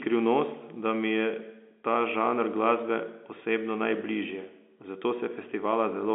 skrivnost, da mi je ta žanr glasbe osebno najbliže, zato se festivala zelo